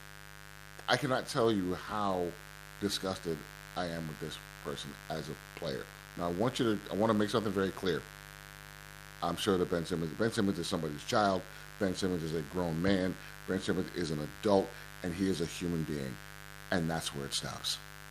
I cannot tell you how disgusted I am with this person as a player. Now, I want you to, I want to make something very clear. I'm sure that Ben Simmons, Ben Simmons is somebody's child. Ben Simmons is a grown man. Ben Simmons is an adult, and he is a human being. And that's where it stops.